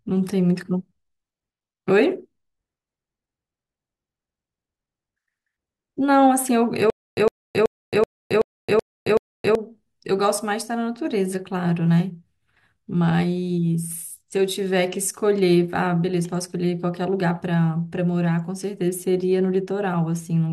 Não tem muito. con- Oi? Não, assim, eu, eu eu, eu gosto mais de estar na natureza, claro, né? Mas se eu tiver que escolher, ah, beleza, posso escolher qualquer lugar para para morar, com certeza seria no litoral, assim, não